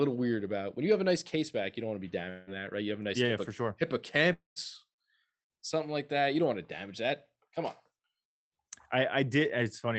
little weird about when you have a nice case back. You don't want to be damaging that, right? You have a nice yeah, hippo- yeah for sure hippocampus, something like that. You don't want to damage that. Come on. I, I did. It's funny.